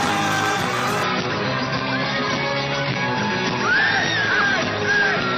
Hey, hey, hey,